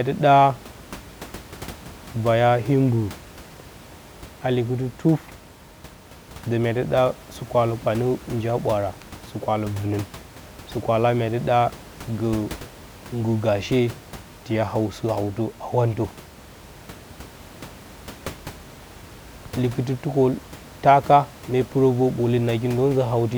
di da vaya imburu a likɨlɨ tuf, də mya dɨ ɗa sɨ kwale kpanə njiya ɓwaara, mya dɨ ɗa gə nggɨr gaashe, fiya hausin hautə sɨ-kwalə vɨnən, sankwa'a mya dɨ ɗa gə nggɨr gaashe, tiya haasɨ hantə a wantə. Likita tukoltaka mee pɨrə ver-ɓole nag nde nzə hauti